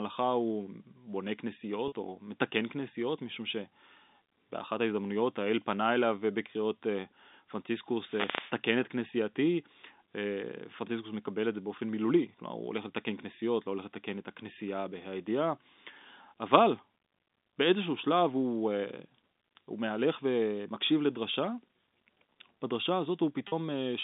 שבמהלכה הוא בונה כנסיות או מתקן כנסיות, משום שבאחת ההזדמנויות האל פנה אליו בקריאות אה, פרנציסקוס, אה, תקן את כנסייתי. אה, פרנציסקוס מקבל את זה באופן מילולי, כלומר הוא הולך לתקן כנסיות, לא הולך לתקן את הכנסייה בהידיעה, אבל באיזשהו שלב הוא, אה, הוא מהלך ומקשיב לדרשה, בדרשה הזאת הוא פתאום uh,